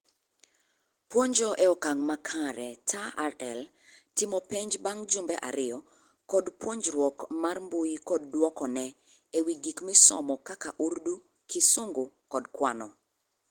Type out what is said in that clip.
Puonjo e okang' makare (TaRL), timo penj bang' jumbe ariyo, kod puonjruok mar mbuyi kod dwokone e wi gik misomo kaka Urdu, Kisungu kod kwano